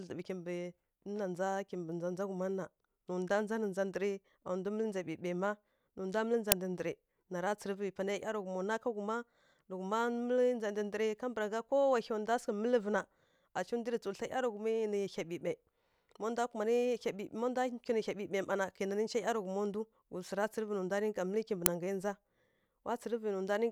dlǝdlǝɓǝ kimɓǝ nǝ nja mɓǝ nja wuma nǝ nǝ nda nja ra nda ndǝr a ndǝ mǝl njabǝbai nǝ nda mǝl ndǝrǝ nǝ tsǝrǝvǝ pa nǝ ˈyatǝghuma nu wu ma nǝ wuma nja nǝ wu ma mǝl sa ndǝndǝr ko wa hyi wu ma sǝghǝ mǝlǝvǝ nǝ cǝ nda rǝ tsu tla ˈyatǝghum nǝ hya bǝbǝyǝ ma nda kuma nǝ ma nda ngyi nǝ hyi bǝbǝyǝ mma na kǝ na ca ˈyatǝghum nda ghǝzǝ ra tsǝrǝvǝ nda rǝka